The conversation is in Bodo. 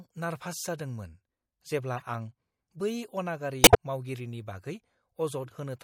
नार्भास जादोंमोन जेब्ला आं बै अनागारि मावगिरिनि बागै अजद होनो